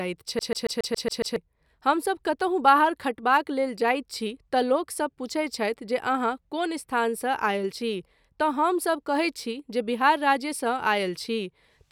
जाइत छै हमसभ कतहुँ बाहर खटयबाक लेल जाइत छी तँ लोकसभ पुछैत छथि जे अहाँ कोन स्थानसँ आयल छी तँ हमसभ कहैत छी जे बिहार राज्यसँ आयल छी,